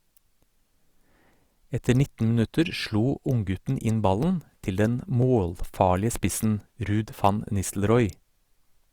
Etter 19 minutter slo unggutten inn ballen til den målfarlige spissen Ruud van Nistelrooy.